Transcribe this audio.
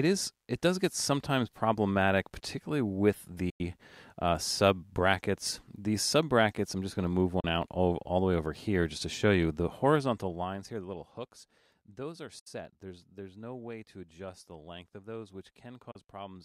is. It does get sometimes problematic, particularly with the uh, sub brackets. These sub brackets, I'm just going to move one out all, all the way over here just to show you. The horizontal lines here, the little hooks, those are set. There's, there's no way to adjust the length of those, which can cause problems